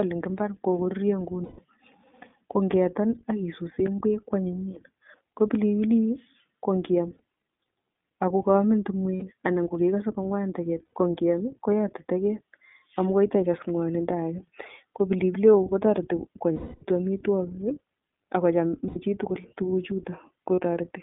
eng imbar, kokoruryo nguno, ko ngeton ak kisuse ngwek kwanyinyen, ko pilipilik ii, ko ngiam ako kaamin tungwek anan ko kekose ko ngwan teket ko ngiam ii, koyote teket amakoi taikas ngwonindo ake, ko pilipili hoho kotoreti kwanyinyitu amitwogik ii, akochame chitugul tukuchuto kotoreti